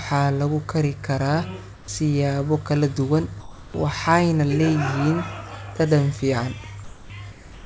waxaa lagu kari karaa siyaabo kala duwan waxayna leeyihiin dhadhan fiican.